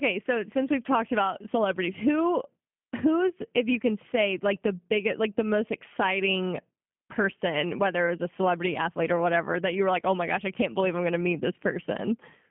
okay. So since we've talked about celebrities, who who's if you can say like the biggest, like the most exciting person, whether it was a celebrity athlete or whatever, that you were like, oh my gosh, I can't believe I'm going to meet this person.